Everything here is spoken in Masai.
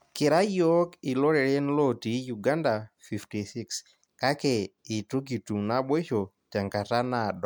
Kira yiok iloreren lotii Uganda 56 kake itu kitum naboisho tenkata naado